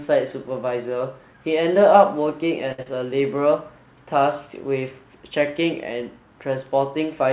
site supervisor he ended up working as a labourer tasked with checking and transporting fire